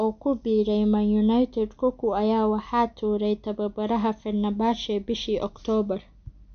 oo ku biiray Man Utd Cocu ayaa waxaa tuuray tababaraha Fenerbahce bishii October.